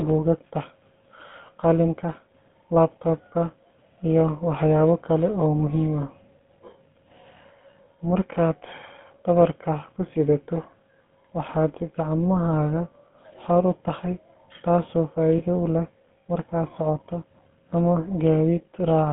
qalinka laabtoobka iyo waxyalakali oo muhim aah, marka dawarka kusethatoh kacmaha xuur u tahay